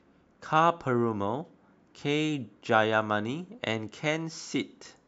Ka Perumal K Jayamani and Ken Seet